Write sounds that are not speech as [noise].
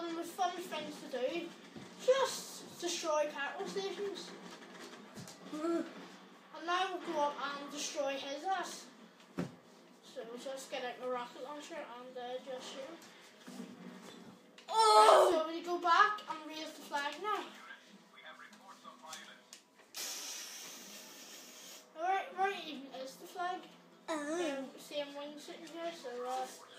of the funniest fun things to do. Just destroy petrol stations. [laughs] And I will go up and destroy his ass. So just get out your rocket launcher and uh, just shoot. Oh! so we go back and raise the flag now. Where, where even is the flag? Uh-huh. Um, same wing sitting here, so uh.